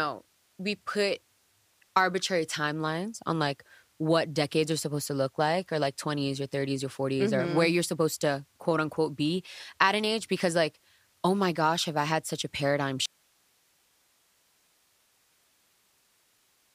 know, we put arbitrary timelines on like what decades are supposed to look like or like 20s or 30s or 40s mm-hmm. or where mm-hmm. you're supposed to quote unquote be at an age because like oh my gosh have i had such a paradigm frankly